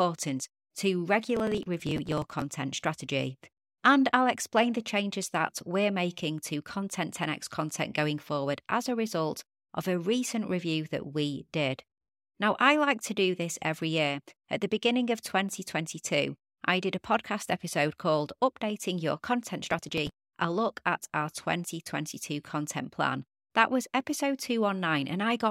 important to regularly review your content strategy. And I'll explain the changes that we're making to Content 10x content going forward as a result of a recent review that we did. Now, I like to do this every year. At the beginning of 2022, I did a podcast episode called Updating Your Content Strategy, a look at our 2022 content plan. That was episode 219, and I got